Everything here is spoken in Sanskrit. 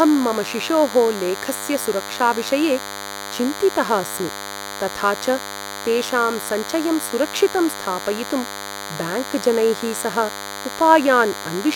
मम शिशोः लेखस्य सुरक्षाविषये चिन्तितः अस्मि, तथा च तेषां सञ्चयं सुरक्षितं स्थापयितुं ब्याङ्क्जनैः सह उपायान्